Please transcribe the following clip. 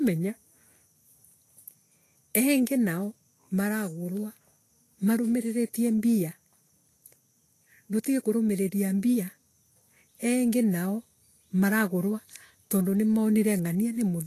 nduramenya. engi nao maragurwa marumiriritie mbia Ndutige kurumiriria mbia. Engi nao maragurwa tondu nimonire ngania